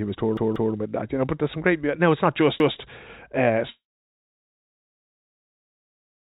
was touring with that. You know, but there's some great. No, it's not just uh, sort